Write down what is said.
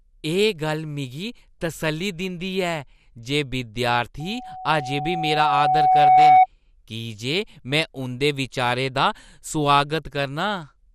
एह् गल्ल मिगी तसल्ली दिंदी ऐ जे विद्यार्थी अजें बी मेरा आदर करदे न की जे में उंʼदे बिचारें दा सुआगत करना आं।